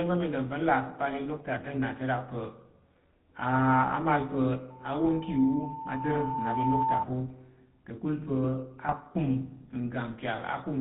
va̱ mi ɗom pa̱ n l’a ka’ pal inok ta te nna ta̱ rak pa̱ ama pa̱ ma wong ki iwu ma ḏir nnap inok ya ko. Ka̱kul pa̱ akum ngga pyal akum